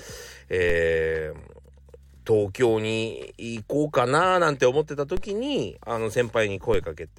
え東京に行こうかななんて思ってた時にあの先輩に声かけて